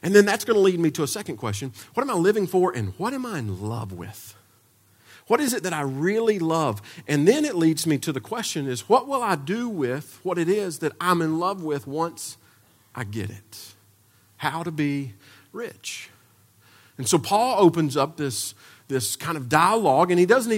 And then that's going to lead me to a second question What am I living for and what am I in love with? What is it that I really love? And then it leads me to the question is what will I do with what it is that I'm in love with once I get it? How to be rich. And so Paul opens up this this kind of dialogue, and he doesn't